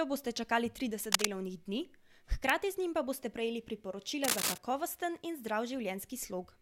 boste čakali trideset delovnih dni, hkrati z njim pa boste prejeli priporočila za kakovosten in zdrav življenjski slog.